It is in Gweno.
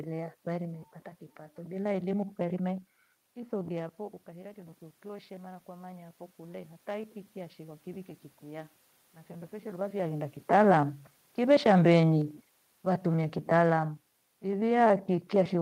vairime ipata kipato. Bila elimu kairime isogeapho ukahira kindo chochoshe maana kwamanyafo kunehi hata hiki ichi chashigwa kivikwe kikuya. Na findo foshe luvavia kindo kitaalam kiwe shambenyi, vatumia kitaalam, ivia kikeshua